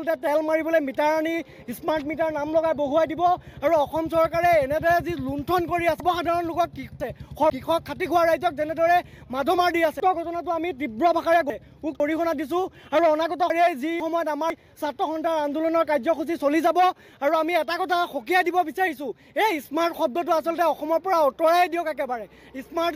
তেল মাৰিবলৈ মিটাৰ আনি স্মাৰ্ট মিটাৰ নাম লগাই বহুৱাই দিব আৰু অসম চৰকাৰে এনেদৰে যি লুণ্ঠন কৰি আছে সৰ্বসাধাৰণ লোকক কৃষক খাতি মুক্তি খোৱা ৰাইজক যেনেদৰে মাধমাৰ দি আছে উক্ত ঘটনাটো আমি তীব্ৰ ভাষাৰে গৰিহণা দিছো আৰু অনাগত সময়ত আমাৰ এই যি ছাত্ৰ সন্থাৰ আন্দোলনৰ কাৰ্যসূচী চলি যাব আৰু আমি এটা কথা সকীয়াই দিব বিচাৰিছোঁ এই স্মাৰ্ট শব্দটো আচলতে অসমৰ পৰা আঁতৰাই দিয়ক একেবাৰে স্মাৰ্ট